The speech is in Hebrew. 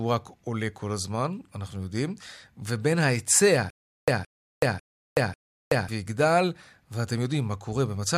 רק עולה כל הזמן, אנחנו יודעים, ובין ההיצע, ויגדל, ואתם יודעים מה קורה במצב